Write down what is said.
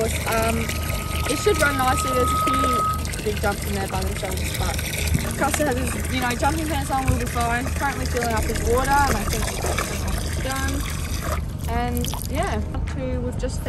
Um, it should run nicely. There's a few big jumps in there by themselves, but Custer has his, you know, jumping pants on will be fine. He's currently filling up his water, and I think he's done. And yeah, we've just